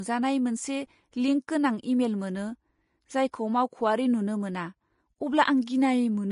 नुजानाय मोनसे लिंक गोनां इमेल मोनो, जायखौ मावख'आरि नुनो मोना, अब्ला आं गिनाय मोनो।